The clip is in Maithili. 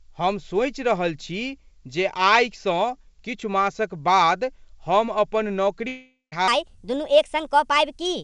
हम सोचि रहल छी जे आईसँ किछु मासक बाद, हम अपन नौकरी पढ़ाइ दुनू एक सङ्ग कऽ पायब की।